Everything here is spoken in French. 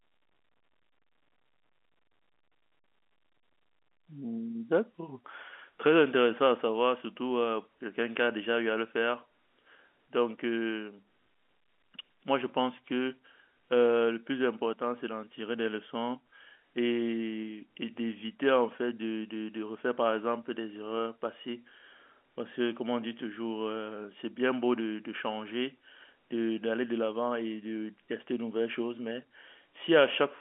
Hmm, D'accord. Très intéressant à savoir, surtout euh, pour quelqu'un qui a déjà eu à le faire. Donc, euh, moi, je pense que euh, le plus important, c'est d'en tirer des leçons et, et d'éviter, en fait, de, de, de refaire, par exemple, des erreurs passées. Parce que, comme on dit toujours, euh, c'est bien beau de, de changer, de, d'aller de l'avant et de, tester de nouvelles choses, mais si à chaque